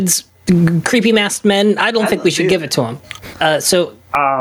creepy masked men. I don't I think we should give it to him. Uh, so.